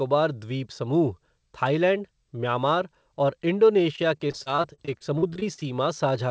निकोबार द्वीप समूह Thailand, Myanmar और इंडोनेशिया के साथ एक समुद्री सीमा साझा